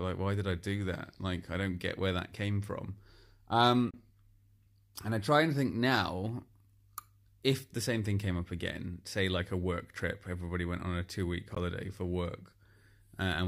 like why did I do that? Like, I don't get where that came from. Um, and I try and think now. If the same thing came up again, say like a work trip, everybody went on a two week holiday for work uh, and